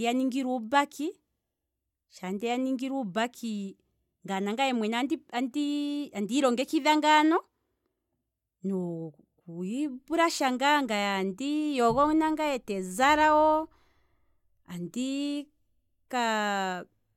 ningile uumbaki, shaa ndeya ningile uumbaki, ngaye nangaye mwene andi ilongekidha ngaano, no kwii brush ngaye andi iyogo ngaa te zala, andi kaa-